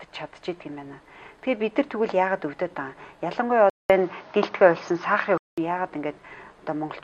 чадчих юм байна. Тэгээ бид нар тэгвэл яагаад өвдөд байгаа? Ялангуяа одоо энэ дийлдэхэ ойлсон сахарын өвчин яагаад ингээд одоо